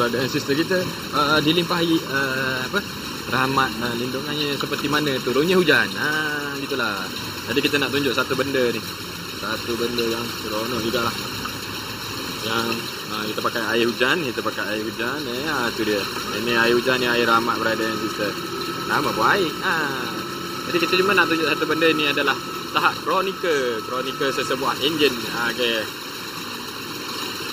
and sister kita uh, Dilimpahi uh, apa? Rahmat uh, lindungannya Seperti mana turunnya hujan ha, gitulah. Jadi kita nak tunjuk satu benda ni Satu benda yang seronok juga lah Yang uh, kita pakai air hujan Kita pakai air hujan eh, uh, tu dia. Ini air hujan ni air rahmat brother and sister nama baik. Ha. Jadi kita cuma nak tunjuk satu benda ni adalah tahap kronika. Kronika sesebuah enjin. Ha, okay.